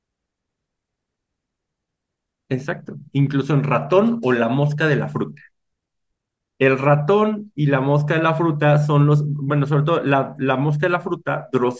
exacto, incluso en ratón o la mosca de la fruta. El ratón y la mosca de la fruta son los, bueno, sobre todo la, la mosca de la fruta,